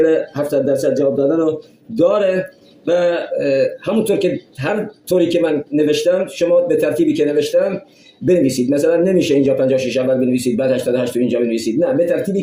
70 درصد جواب دادن رو داره و همونطور که هر طوری که من نوشتم شما به ترتیبی که نوشتم بنویسید مثلا نمیشه اینجا 56 اول بنویسید بعد 88 اینجا بنویسید نه به ترتیبی